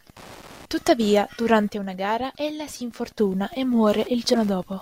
Tuttavia, durante una gara, ella si infortuna e muore il giorno dopo.